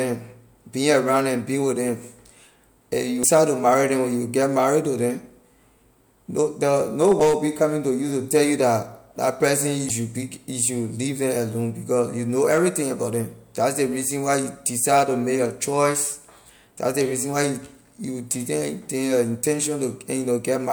them be around them be with them if you decide to marry them when you get marry to them no boy no boy will be coming to you to tell that la person you should be you should leave them alone because you know everything about them that’s the reason why you decide to make your choice that’s the reason you intention to you know get